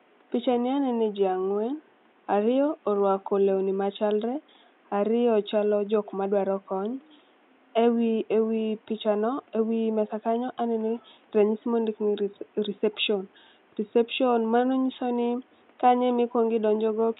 Picha ni anene jii ang'wen ariyo orwako lewni machalre ariyo chalo jok madwaro kony. Ewi ewi pichano ewi mesa kanyo aneno ranyisi mondik ni reception reception .Mano nyiso ni kanyo emikuongi donjo go